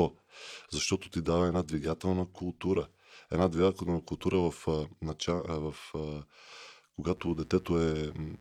Защото ти дава една двигателна култура. Една двигателна култура в, нача, в когато детето е